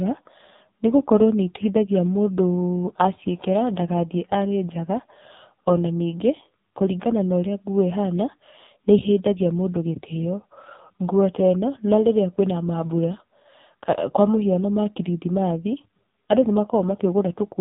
nĩ gũkorwo nĩ iteithagia mũndũ aciĩkĩra, ndagathiĩ arĩ njaga. Ona ningĩ, kũringana na ũrĩa nguo ĩhana, nĩ iheithagia mũndũ gĩtĩyo. Nguo ta ĩno, na rĩrĩa kwĩna maambura, kwa mũhiano ma kirithimathi, andũ nĩ makoragwo makĩgũra tũkuo